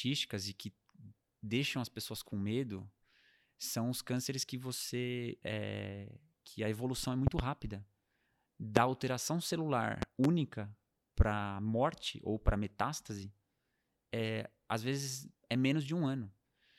estatísticas e que deixam as pessoas com medo, são os cânceres que você. É, que a evolução é muito rápida. Da alteração celular única para morte ou para metástase, é, às vezes é menos de um ano.